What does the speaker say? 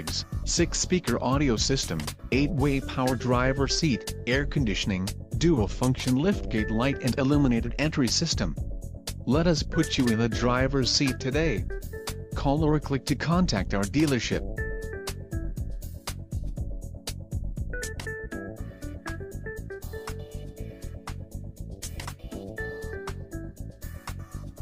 6-speaker audio system, 8-way power driver seat, air conditioning, dual-function liftgate light and illuminated entry system. Let us put you in the driver's seat today. Call or click to contact our dealership.